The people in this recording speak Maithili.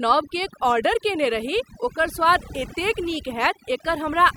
नव केक ऑर्डर कयने रही ओकर स्वाद एतेक नीक होयत एकर हमरा